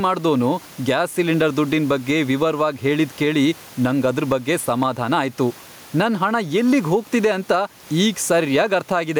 ಮಾಡ್ದೋನು gas cylinder ದುಡ್ಡಿನ್ ಬಗ್ಗೆ ವಿವರ್ವಾಗ್ ಹೇಳಿದ್ಕೇಳಿ ನಂಗ್ ಅದ್ರ್ ಬಗ್ಗೆ ಸಮಾಧಾನ ಆಯ್ತು. ನನ್ ಹಣ ಎಲ್ಲಿಗ್ ಹೋಗ್ತಿದೆ ಅಂತ ಈಗ್ ಸರ್ಯಾಗ್ ಅರ್ಥ ಆಗಿದೆ.